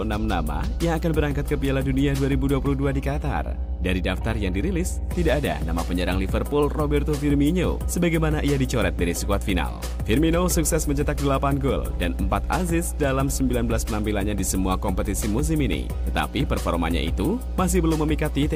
nama yang akan berangkat ke Piala Dunia 2022 di Qatar. Dari daftar yang dirilis, tidak ada nama penyerang Liverpool Roberto Firmino sebagaimana ia dicoret dari skuad final. Firmino sukses mencetak 8 gol dan 4 assist dalam 19 penampilannya di semua kompetisi musim ini. Tetapi performanya itu masih belum memikat Tite,